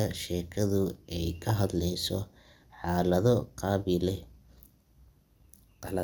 sheekadu ka hadleyso xaalado la yaab leh,